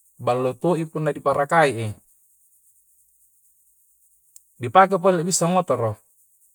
ballo to'i diparakai'i dipakai pole bissa motoro'